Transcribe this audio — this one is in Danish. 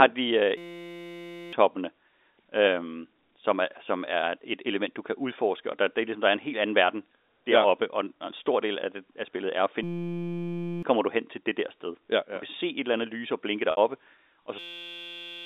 har de, øh, tagtoppene, øh, som, er, som er et element, du kan udforske, og der, det er, ligesom, der er en helt anden verden deroppe, ja. og, en, og en stor del af, det, af spillet er at finde kommer du hen til det der sted. Ja, ja. Du vil se et eller andet lys og blinke deroppe, og så